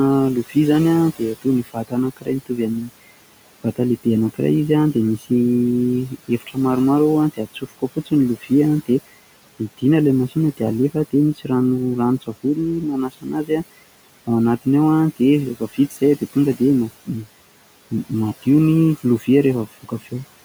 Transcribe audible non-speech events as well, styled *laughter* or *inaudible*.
lovia izany an: dia toy ny vata anakiray mitovy amin'ny vata lehibe anakiray izy an dia misy *hesitation* efitra maramaro ao an, dia atsofoka ao fotsiny ny lovia dia de hidina ilay milina dia alefa dia misy rano ranontsavony manasa ana'azy ao anatiny ao an, dia rehefa vita izay an dia m- madio ny lovia rehefa mivoaka avy ao.